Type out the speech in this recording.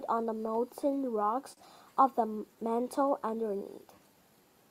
on the molten rocks of the mantle underneath.